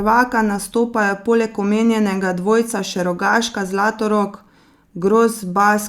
prvaka nastopajo poleg omenjenega dvojca še Rogaška, Zlatorog, Grosbasket